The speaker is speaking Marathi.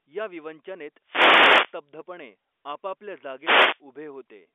या विवंचनेत सारे स्तब्धपणे आपापल्या जागेवर उभे होते.